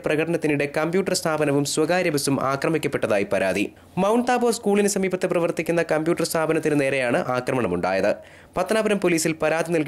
പ്രകടനത്തിനിടെ computer സ്ഥാപനവും സ്വകാര്യ ബസും ആക്രമിക്കപ്പെട്ടതായി പരാതി മൗണ്ട് താബോ സ്കൂളിന് സമീപത്ത് പ്രവർത്തിക്കുന്ന കമ്പ്യൂട്ടർ സ്ഥാപനത്തിന് നേരെയാണ് ആക്രമണമുണ്ടായത് പത്തനാപുരം പോലീസിൽ പരാതി